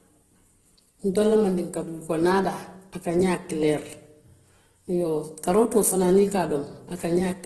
ntelu la mandinkaduu i ko naadaa, a ka ñaa kileeri le, iyoo karootoo fanaŋ niŋ i ka a domo, a ka ñaa